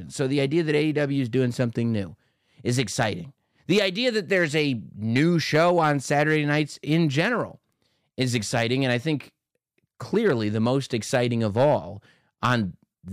So the idea that AEW is doing something new is exciting. The idea that there's a new show on Saturday nights in general is exciting. And I think clearly the most exciting of all on